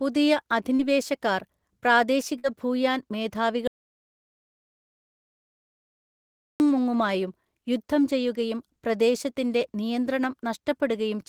പുതിയ അധിനിവേശക്കാർ പ്രാദേശിക ഭൂയാൻ മേധാവികളുമായും സുഹുങ്‌മുങ്ങുമായും യുദ്ധം ചെയ്യുകയും പ്രദേശത്തിന്റെ നിയന്ത്രണം നഷ്ടപ്പെടുകയും